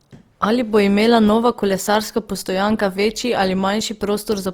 Ali bo imela nova kolesarska postojanka večji ali manjši prostor za